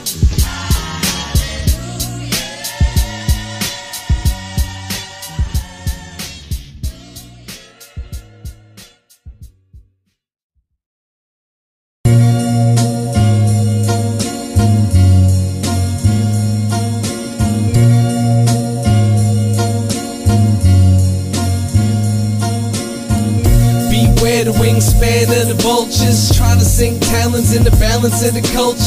balance of the culture.